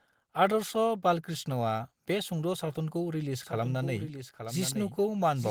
आदर्श बालकृष्णआ बे सुंद' सावथुनखौ रिलिज खालामनानै जिष्णुखौ मान बाउदोंमोन।